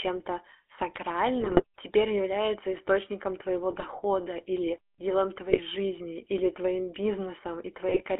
чем-то сакральным, теперь является источником твоего дохода или делом твоей жизни, или твоим бизнесом и твоей